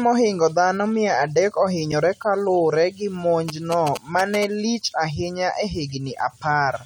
mohingo dhano mia adek ohinyore kalure gi monjno manelich ahinya ehigni apar.